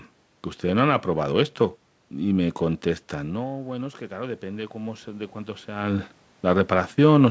que ustedes no han aprobado esto. Y me contesta, no, bueno, es que claro, depende cómo de cuánto sea la reparación, no